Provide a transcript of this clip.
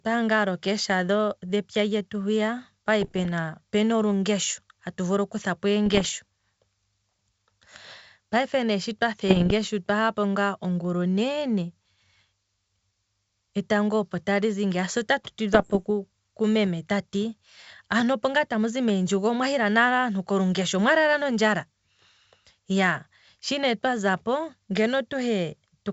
otwaha ngaa lokeesha dhepya luetu hwiya, opwali pena opuna olungeshu hatu vulu okuthapo eengeshu, payife ne shi twatha eengeshu otwahapo naana ongula onene, etango opo talizi ngiya se otatu tidhwapo kumeme tati, aantu opongaa taazi meendjugo ne omwahila nale aantu kolungeshu, omwalala nondjala? Iyaa, shi nee twazapo ngeno tuhe